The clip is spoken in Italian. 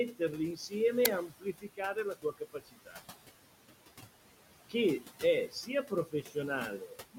metterli insieme e amplificare la tua capacità che è sia professionale ma